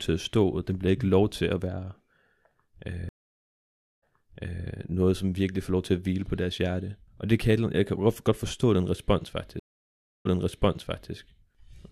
til at stå, og den bliver ikke lov til at være øh, noget, som virkelig får lov til at hvile på deres hjerte. Og det kan jeg, jeg kan godt, godt forstå den respons faktisk.